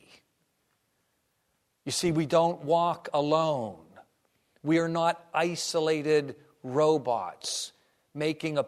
You see, we don't walk alone. We are not isolated robots making a